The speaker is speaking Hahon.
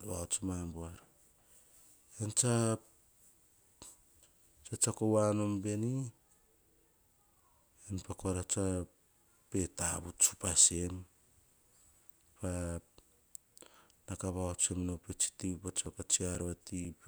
vahots ma buar. Ean tsa tsetsiako voa nom veni, en pa kora tse pe tavuts upas em. Pa, taka vahots tsem nao pa tsi ti vui pa tsiako a tsi ar vati